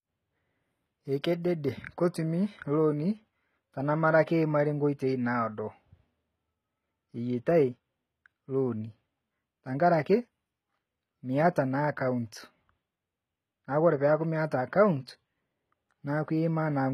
Ekedede ketumi ilooni kake eimari nkoitoi naado eyaita ilooni tenkaraki miata naa account kake ore peeku meeta account neeku iimaa naa